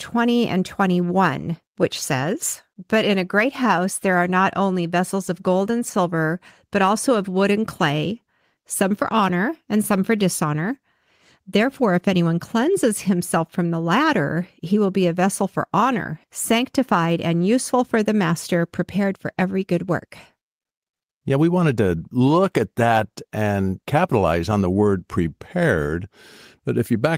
20 and 21, which says, "But in a great house there are not only vessels of gold and silver, but also of wood and clay, some for honor and some for dishonor." Therefore, if anyone cleanses himself from the latter, he will be a vessel for honor, sanctified and useful for the master, prepared for every good work. Yeah, we wanted to look at that and capitalize on the word prepared. But if you back